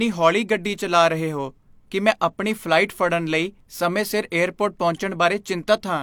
ਹੌਲੀ ਗੱਡੀ ਚਲਾ ਰਹੇ ਹੋ ਕਿ ਮੈਂ ਆਪਣੀ ਫਲਾਈਟ ਫੜਨ ਲਈ ਸਮੇਂ ਸਿਰ ਏਅਰਪੋਰਟ ਪਹੁੰਚਣ ਬਾਰੇ ਚਿੰਤਤ ਹਾਂ।